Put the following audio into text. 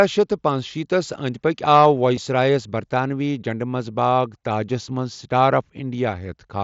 شیتھ پنشیٖتھ تھٕس اندِِ پكہِ آو وایس رایس برطانوی جھنڈٕ منز باگ تاجس منز'سٹار آف اِنڈِیا ' ہیتھ